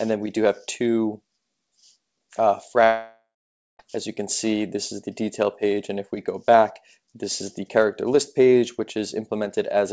And then we do have two uh, fragments As you can see, this is the detail page. And if we go back, this is the character list page, which is implemented as